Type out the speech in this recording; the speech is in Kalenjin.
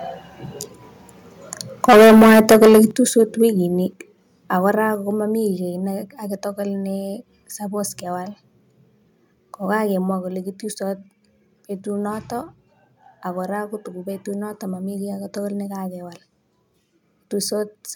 Kokemwaita kole kitusot wikini ak kora komami ki ne agetugul ne suppose kewal. Ko kakemwa kole kitusot betunoto agora kota ko betunotok mami ki age tugul ne kakewal. Tusot